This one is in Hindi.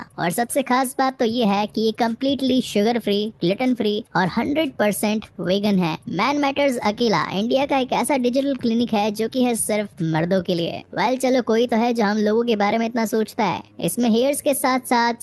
और सबसे खास बात तो ये है है कि ये completely sugar free gluten free और 100% वेगन है मैन मैटर्स अकेला इंडिया का एक ऐसा डिजिटल क्लिनिक है जो कि है सिर्फ मर्दों के लिए वेल चलो कोई तो है जो हम लोगों के बारे में इतना सोचता है इसमें हेयर्स के साथ साथ